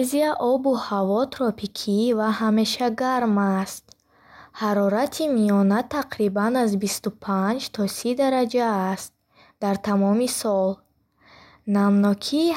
обу ҳаво тропикӣ ва ҳамеша гарм аст. Ҳарорати миёна тақрибан аз бисту панҷ то сӣ дараҷа аст дар тамоми сол. Намнокии